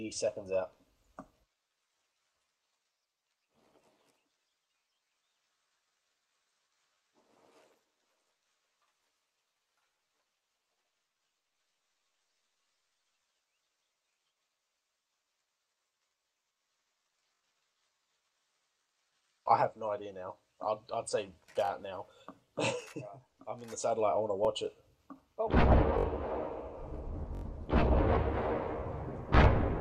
seconds out. I have no idea now. I'd, I'd say about now. I'm in the satellite. I want to watch it. Oh.